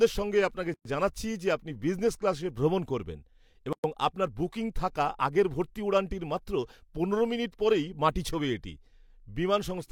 সঙ্গে আপনাকে জানাচ্ছি যে আপনি বিজনেস ক্লাসে ভ্রমণ করবেন এবং আপনার বুকিং থাকা আগের ভর্তি উড়ানটির মাত্র পনেরো মিনিট পরেই মাটি ছোঁবে এটি। বিমান সংস্থার